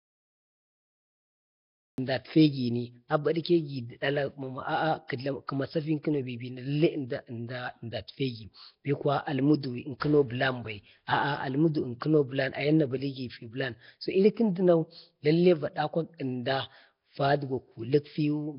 ənda atfegini a babkegi də dala ma a a kə masa fin kənu bai, bina lallai əmda atfegibi kuwa almədii ənkəno bəlan bai. a'a almədu ənkəno bələnbai, ayan nabaligi fi bəlan. iri kəndənau lallai va dawha əndi da dəku kulukfiu